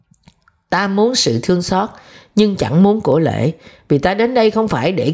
ta muốn sự thương xót, nhưng chẳng muốn của lễ, vì ta đến đây không phải để